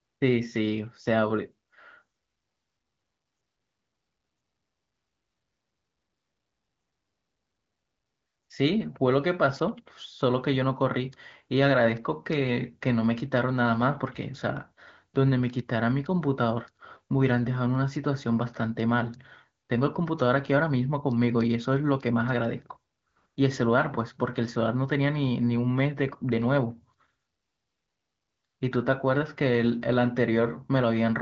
Sí, sí, o sea, abri- sí, fue lo que pasó, solo que yo no corrí y agradezco que, que no me quitaron nada más porque, o sea, donde me quitaran mi computador, me hubieran dejado en una situación bastante mal. Tengo el computador aquí ahora mismo conmigo y eso es lo que más agradezco. Y el celular, pues, porque el celular no tenía ni, ni un mes de, de nuevo. Y tú te acuerdas que el, el anterior me lo habían